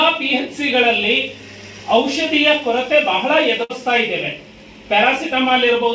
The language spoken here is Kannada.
ಪಿಎಚ್ಸಿಗಳಲ್ಲಿ ಸಿಗಳಲ್ಲಿ ಔಷಧಿಯ ಕೊರತೆ ಬಹಳ ಎದುರಿಸ್ತಾ ಇದ್ದೇವೆ ಪ್ಯಾರಾಸಿಟಮಾಲ್ ಇರಬಹುದು